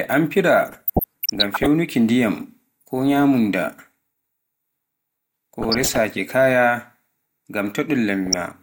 amfira ngam fewnunki ndiyam, ko nyamunda ko resakaa kaya ngam to ɗun lamma.